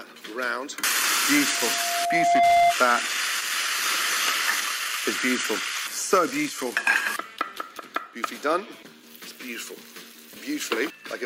round. Beautiful, beautifully. That is beautiful, so beautiful. Beautifully done, it's beautiful. Beautifully, like a